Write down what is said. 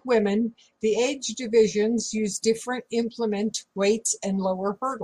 women, the age divisions use different implement weights and lower